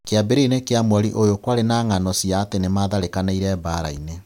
Kĩambĩrĩria-inĩ kĩa mweri ũyũ kwarĩ na ng'ano cia atĩ nĩ maatharĩkanĩire baraĩnĩ.